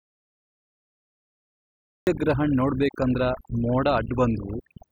ಸೂರ್ಯಗ್ರಹಣ್ ನೋಡ್ಬೇಕಂದ್ರ ಮೋಡ ಅಡ್ಬಂದ್ವು